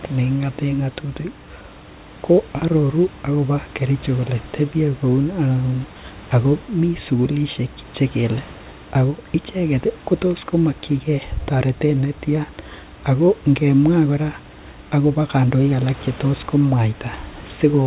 neking'aten ng'atutik ih, ko aroru Ako ba kericho kole tebie kouuni Ako icheket ko makien ge targeted netian Ako ingemwa kora akoba kandoik Cheetos komwaita